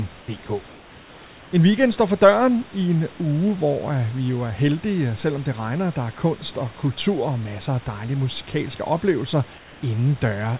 En weekend står for døren i en uge, hvor øh, vi jo er heldige, øh, selvom det regner, der er kunst og kultur og masser af dejlige musikalske oplevelser inden døre